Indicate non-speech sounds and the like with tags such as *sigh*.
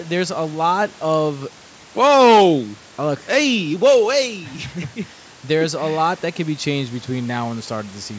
there's a lot of Whoa. Look, hey, whoa, hey. *laughs* there's a lot that can be changed between now and the start of the